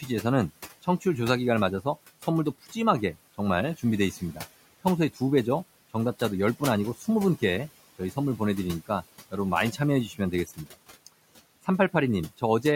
퀴즈에서는 청출 조사 기간을 맞아서 선물도 푸짐하게 정말 준비되어 있습니다. 평소에 두배죠 정답자도 10분 아니고 20분께 저희 선물 보내드리니까 여러분 많이 참여해 주시면 되겠습니다. 3882님, 저 어제